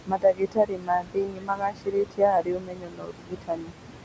Mandagĩtarĩ ma thĩiniĩ magacĩrĩte harĩ ũmenyo na ũrigitani